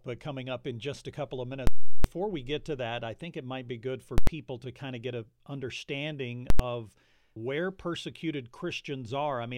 uh, coming up in just a couple of minutes. before we get to that, I think it might be good for people to kind of get an understanding of where persecuted Christians are. I mean,